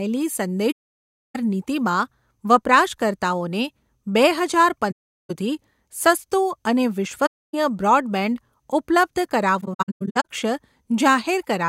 કરાયેલી સંદેશાવ્યવહાર નીતિમાં, વપરાશકર્તાઓને બે હજાર સુધી, સસ્તું અને વિશ્વસનીય બ્રોડબેન્ડ, ઉપલબ્ધ કરાવવાનું લક્ષ્ય જાહેર